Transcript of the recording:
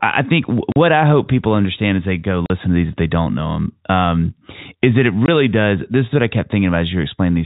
I think what I hope people understand as they go listen to these, if they don't know them, um, is that it really does. This is what I kept thinking about as you are explaining these